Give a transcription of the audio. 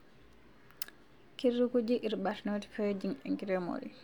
Kitukuji irbanor pejing enkiremore